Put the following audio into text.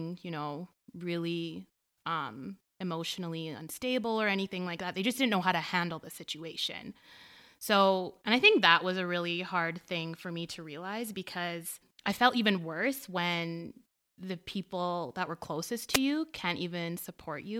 you know, really um, emotionally unstable or anything like that. They just didn't know how to handle the situation. So, and I think that was a really hard thing for me to realize because I felt even worse when the people that were closest to you can't even support you,